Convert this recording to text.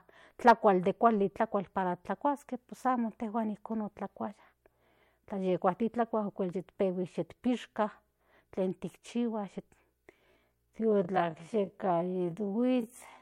tlakual de kuali tlakual para tlakuaske pues amo intejuan ijkon otlakuaya kuak yeka titlakua okuel yi pehuis tik pishka tlen tikchihuas yotla senka yihuisten